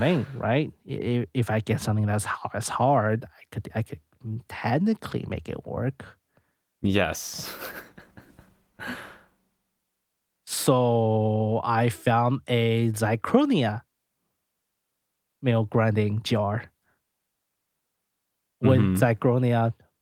thing, right? If, if I get something that's as hard, I could I could technically make it work. Yes. so I found a zirconia Mm-hmm. meal grinding jar with mm-hmm. zirconia